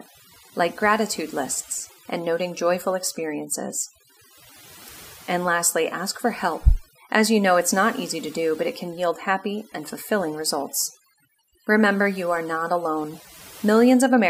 like gratitude lists and noting joyful experiences. And lastly, ask for help. As you know, it's not easy to do, but it can yield happy and fulfilling results. Remember, you are not alone. Millions of